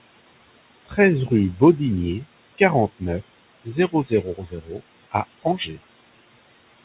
treize rue Bodinier, quarante-neuf, zéro zéro zéro à Angers